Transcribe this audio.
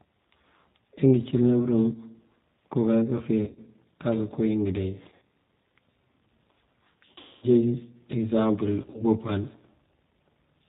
ee ngëcëlëna bërëm ngonko kayá kafer kanţas koo ngëndee. Uncí mënjeej ekëzampël umboopal